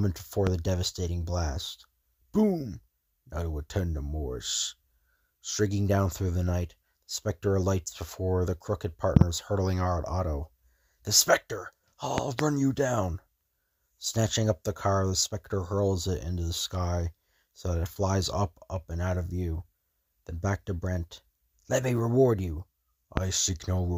before the devastating blast. Boom! Now to attend to Morris. Streaking down through the night, the specter alights before the crooked partners hurtling out auto. The specter! I'll run you down! Snatching up the car, the specter hurls it into the sky so that it flies up, up, and out of view. Then back to Brent. Let me reward you. I seek no